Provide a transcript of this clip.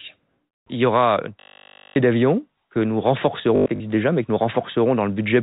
Il y aura une taxe d'avion que nous renforcerons, qui existe déjà, mais que nous renforcerons dans le budget